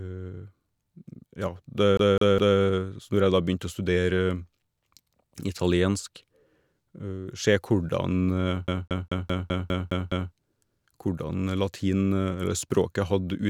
Ja, det så når jeg da begynte å studere italiensk, se hvordan hvordan latin eller språket hadde